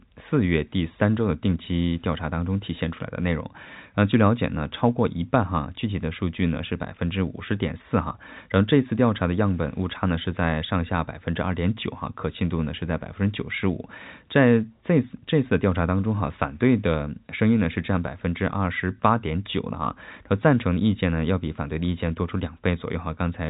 四月第三周的定期调查当中体现出来的内容。然后据了解呢，超过一半哈，具体的数据呢是百分之五十点四哈。然后这次调查的样本误差呢是在上下百分之二点九哈，可信度呢是在百分之九十五。在这次这次的调查当中，哈，反对的声音呢是占百分之二十八点九的啊，然后赞成的意见呢要比反对的意见多出两倍左右哈，刚才